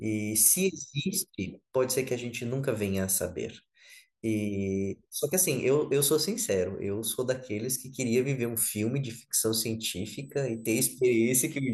E se existe, pode ser que a gente nunca venha a saber. E, só que assim, eu, eu sou sincero, eu sou daqueles que queria viver um filme de ficção científica e ter a experiência que um